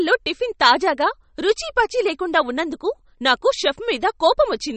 Tiffin తాజాగా, రుచీపచీ లేకుండా ఉన్నందుకు నాకు షెఫ్ మీద కోపమొచ్చింది.